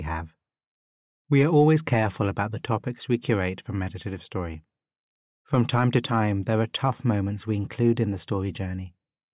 have! We are always careful about the topics we curate for Meditative Story. From time to time, there are tough moments we include in the story journey